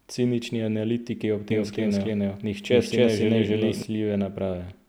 Cinični analitiki ob tem sklenejo: "Nihče si ne želi nosljive naprave.